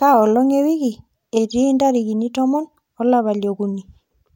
koolong ewiki etii ntarikini tomon olapa le okuni